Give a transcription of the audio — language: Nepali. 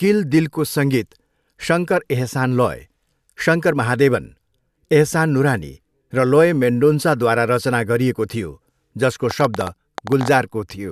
किल दिलको सङ्गीत शङ्कर एहसान लोय, शङ्कर महादेवन, एहसान नुरानी र लोय मेन्डोन्सा, द्वारा रचना गरिएको थियो, जसको शब्द गुलजारको थियो।